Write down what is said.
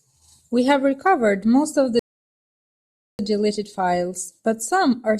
We have recovered most of the deleted files, but some are